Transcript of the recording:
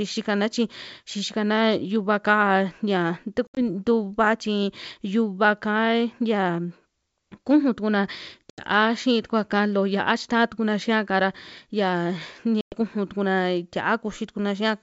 xixikana chi, xixikana yuka kaa yia tuku ntuva chi yuvaka ya kuju tukuna tia'a xii tukuaka loo yia'a chitaa tukuna xiaka ra, yaa kuju tukuna tia'a kuxi tukuna xiaka,